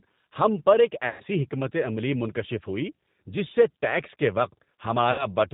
ہم پر ایک ایسی حکمت عملی منکشف ہوئی جس سے ٹیکس کے وقت ہمارا بٹوا